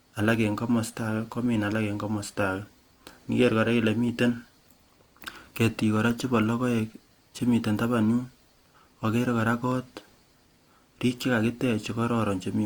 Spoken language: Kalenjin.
alak en komosta ake, komin alak en komosta ake, iniker kora ile miten ketik kora chepo logoek chemiten tapan yun ,akere kora kot korik chekakitech chekoron chemi